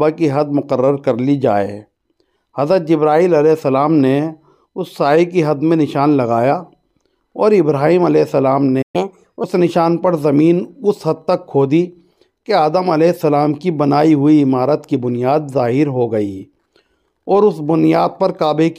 की हद मुकर कर ली जाए हज़रत जब्राईल सलाम ने उस साय की हद में निशान लगाया और इब्राहीम ने उस निशान पर ज़मीन उस हद तक खोदी कि आदम सलाम की बनाई हुई इमारत की बुनियाद ज़ाहिर हो गई और उस बुनियाद पर काबे